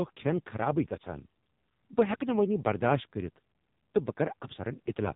کھین خرابٕے گژھان۔ بہٕ ہیٚکہٕ نہٕ وۄنۍ یہ برداشت کٔرتھ تہٕ بہٕ کرٕ افسرن اطلاع۔